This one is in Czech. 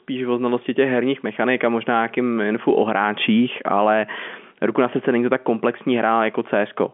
spíš o znalosti těch herních mechanik a možná nějakým infu o hráčích, ale uh, ruku na srdce není to tak komplexní hra jako CS.